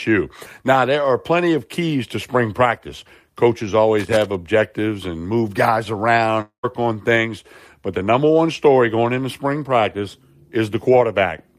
Now, there are plenty of keys to spring practice coaches always have objectives and move guys around work on things. But the number one story going into spring practice is the quarterback